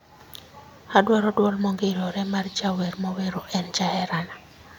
Adwaro duol mongirore mar jawer mowero en jaherana